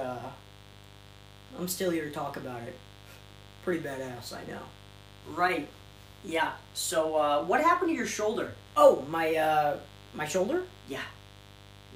uh, I'm still here to talk about it. Pretty badass, I know. Right. Yeah. So uh, what happened to your shoulder? Oh, my uh, my shoulder? Yeah.